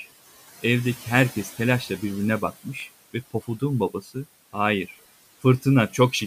Evdeki herkes telaşla birbirine bakmış ve Pofuduk'un babası hayır fırtına çok